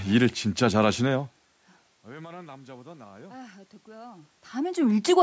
일을 진짜 잘하시네요. 웬만한 남자보다 나아요. 아, 됐고요. 다음엔 좀 일찍